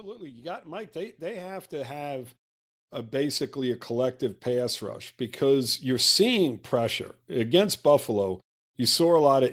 You got Mike. They they have to have a basically a collective pass rush because you're seeing pressure against Buffalo. You saw a lot of